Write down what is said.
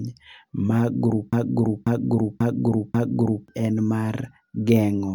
mar group en mar geng'o